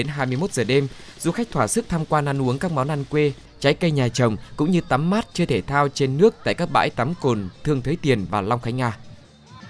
21 giờ đêm. Du khách thỏa sức tham quan ăn uống các món ăn quê, trái cây nhà trồng cũng như tắm mát chơi thể thao trên nước tại các bãi tắm cồn Thương Thới Tiền và Long Khánh A.